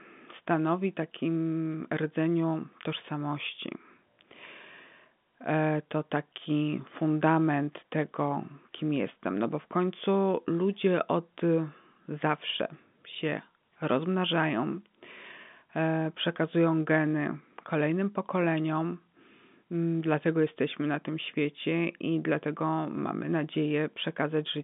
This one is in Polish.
stanowi takim rdzeniu tożsamości. E, to taki fundament tego, kim jestem, no bo w końcu ludzie od zawsze się rozmnażają, e, przekazują geny kolejnym pokoleniom, mm, dlatego jesteśmy na tym świecie i dlatego mamy nadzieję przekazać